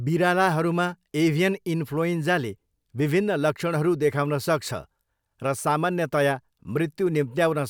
बिरालाहरूमा avian इन्फ्लुएन्जाले विभिन्न लक्षणहरू देखाउन सक्छ र सामान्यतया मृत्यु निम्त्याउन